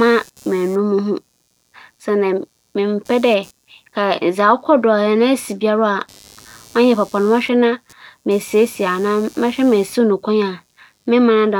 ne nyinara osian dza nna merebɛyɛ ntsi medanee gyae. Ntsi sɛ mutum kͻ ndaawͻtwe a ͻbɛsinee no mu a, nkyɛ mebɛtsena fie